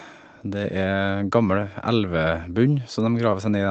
Det er gammel elvebunn som dem graver seg ned